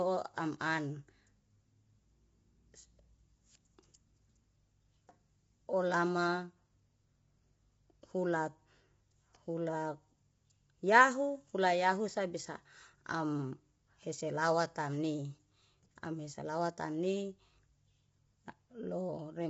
nalooam an, olama hulak yahu hulak yahu sabi sa am hese lawa tamni amesalawa tamni loremesa